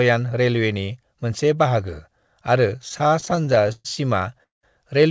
रेलवेनि मोनसे बाहागो आरो सा-सान्जा सिमा